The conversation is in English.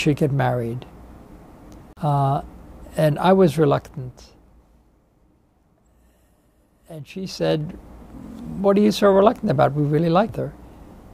should get married. Uh, and I was reluctant. And she said, What are you so reluctant about? We really like another.